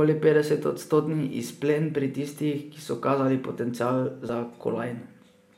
okoli petdesetodstotni izplen pri tistih, ki so kazali potencial za kolajno.